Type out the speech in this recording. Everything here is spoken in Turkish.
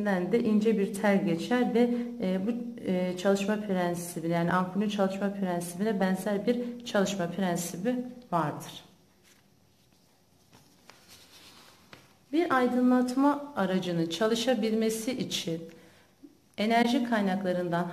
de ince bir tel geçer ve e, bu e, çalışma prensibi yani Ampulün çalışma prensibine benzer bir çalışma prensibi vardır. Bir aydınlatma aracının çalışabilmesi için enerji kaynaklarından